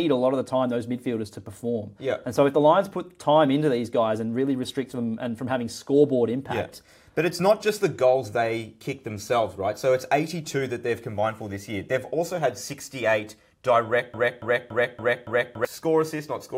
a lot of the time those midfielders to perform. Yeah. And so if the Lions put time into these guys and really restrict them and from having scoreboard impact. Yeah. But it's not just the goals they kick themselves, right? So it's 82 that they've combined for this year. They've also had 68 direct score assists, not score